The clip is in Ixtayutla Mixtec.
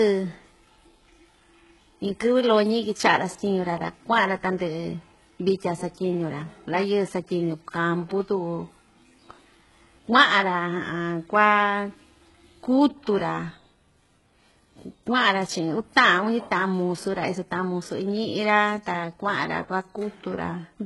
iin kɨvɨ loñi kicha'a‑ra styiñu‑ra ta kua'an‑ra tandɨ'ɨ vitya satyiñu‑ra ra‑yɨɨ satyiñu kampu tuku kua'an‑ra kuaa kutu‑ra kua'an‑ra chi'in uu ta'an uñi ta'an musu‑ra iso ta'an musu‑ra iñi'i‑ra ta kua'an‑ra kuakutu‑ra